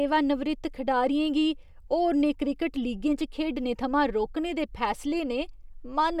सेवानिवृत्त खडारियें गी होरनें क्रिकट लीगें च खेढने थमां रोकने दे फैसले ने मन